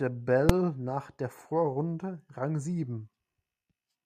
Bell nach der Vorrunde Rang sieben.